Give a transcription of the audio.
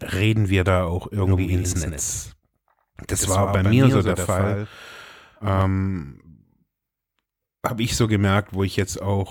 reden wir da auch irgendwie ins Netz. Das war bei mir so der Fall. Ähm, habe ich so gemerkt, wo ich jetzt auch,